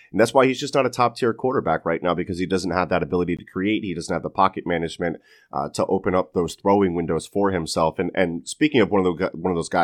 and that's why he's just not a top tier quarterback right now because he doesn't have that ability to create he doesn't have the pocket management uh, to open up those throwing windows for himself and and speaking of one of the one of those guys